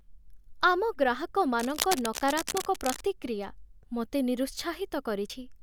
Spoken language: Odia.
ଆମ ଗ୍ରାହକମାନଙ୍କ ନକାରାତ୍ମକ ପ୍ରତିକ୍ରିୟା ମୋତେ ନିରୁତ୍ସାହିତ କରିଛି।